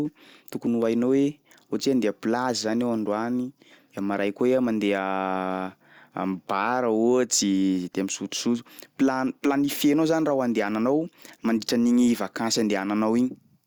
tokony ho hainao hoe ohatsy hoe andeha plazy zany aho androany, amaray koa iha mandeha am'bar ohatsy de misotrosotro, plan- plannifienao zany raha ho andehananao mandritran'igny vakansy andehananao igny.